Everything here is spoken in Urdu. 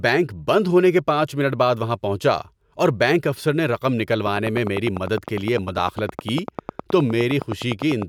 بینک بند ہونے کے پانچ منٹ بعد وہاں پہنچا اور بینک افسر نے رقم نکلوانے میں میری مدد کے لیے مداخلت کی تو میری خوشی کی